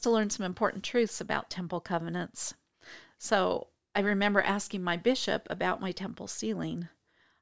to learn some important truths about temple covenants. So I remember asking my bishop about my temple sealing.